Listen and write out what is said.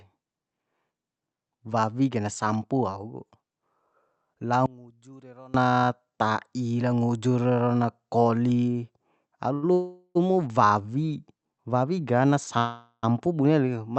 wawi ka na sampu au ku lao nguju rerona ta'i lao nguju reron koli alumu wawi wawi ga na sampu bune li ma